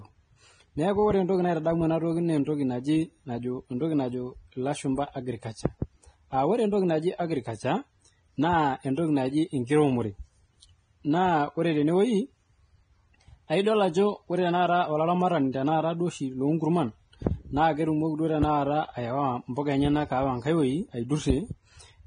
neeku ore entoki naitadamu ena naa entoki naajo lashumba agriculture ore entoki naaji agriculture naa entoki naaji enkiremore naa ore tenewueji ore oshi oloramatani loo nkurman naa ketumoki duo tanakata awa mbuka enyena aiwueji aidurie